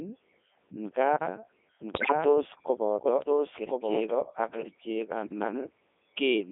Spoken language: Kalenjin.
nkaa, kotos koboto kerchek ak/anan keeny'.